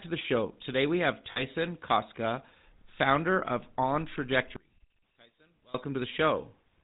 to the show. Today we have Tyson Koska, founder of On Trajectory. Tyson, welcome to the show.